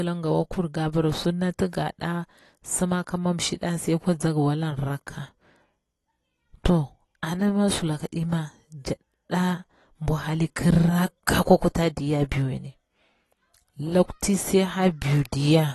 hila nga wakur nga bra sunati nga ɗa msima ka mamshi ɗa si akwa nznga, walon rakka, to anama sulaka ɗi jakti ɗa buhdi kiri rakka aka kuta diya biu ni, laku ti si ha biu diya,